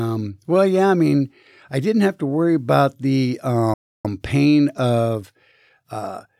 um, well, yeah, I mean, I didn't have to worry about the um, pain of uh,